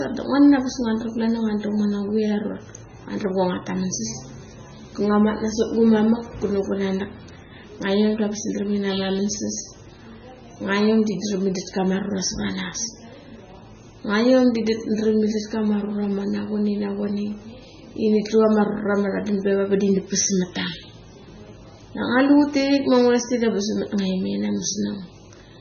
sot. Ngo da angabas ngua daram ia nguna guer ura ngua taman sas, doki ngoa mat nasot gu mamak da gunanak. Ngaiom da indram indat kama aruru savat a nas. Nga indat kama arura savat ranas. Ngaiom da indram indat kama arura ma nachone, na chonei sarat ranas. Ini tlu kama arura ma tadan ve va vat da ini vas samat ta. Da ngua lu ut ma angurais ta irik da angabas u mat nga iom ina musnang.